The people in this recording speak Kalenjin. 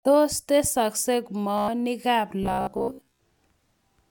tos tesaksei moonikab lakok?